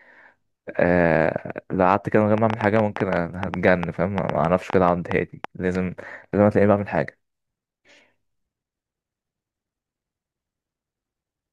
آه لو قعدت كده من غير ما اعمل حاجه ممكن أنا هتجن فاهم ما اعرفش كده اقعد هادي لازم لازم تلاقيني بعمل حاجه